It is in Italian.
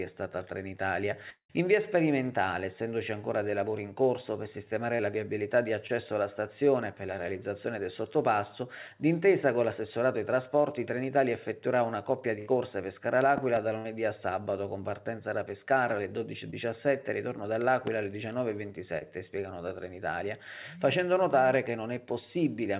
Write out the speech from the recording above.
è stata Trenitalia. In via sperimentale, essendoci ancora dei lavori in corso per sistemare la viabilità di accesso alla stazione e per la realizzazione del sottopasso, d'intesa con l'assessorato ai trasporti, Trenitalia effettuerà una coppia di corse Pescara L'Aquila da lunedì a sabato, con partenza da Pescara alle 12.17 e ritorno dall'Aquila alle 19.27, spiegano da da Trenitalia, facendo notare che non è possibile